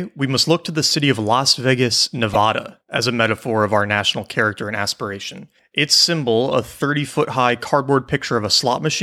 we must look to the city of Las Vegas, Nevada, as a metaphor of our national character and aspiration. Its symbol, a 30 foot high cardboard picture of a slot machine